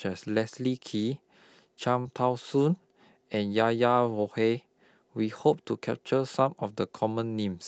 as Leslie Kee Cham Tao Soon and Yahya We Hope to capture Some of The Common Names